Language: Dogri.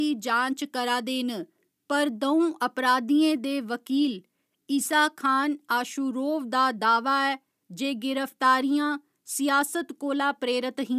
दी जांच करा दे न, पर द'ऊं अपराधियें दे वकील इसाखान आशुरोव दा दाह्‌वा ऐ जे गिरफ्तारियां सियासत कोला प्रेरत